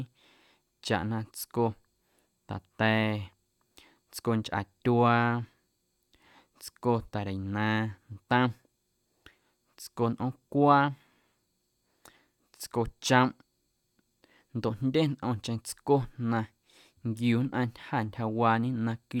chaꞌ na tsco tata̱, tsco nchꞌatyuaa, tsco ta̱reinaaⁿ ntom, tsco nꞌoomcwaa, tscochomꞌ ndoꞌ jndye ntꞌomcheⁿ tsco na nquiu nnꞌaⁿ ntyjâ ntyjawaañe na